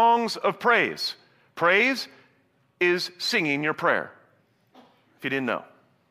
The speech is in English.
songs of praise. Praise is singing your prayer, if you didn't know.